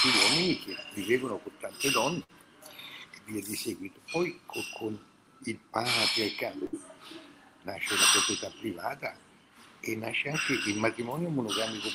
uomini che vivevano con tante donne e via di seguito. Poi con il patriarcato nasce la proprietà privata e nasce anche il matrimonio monogamico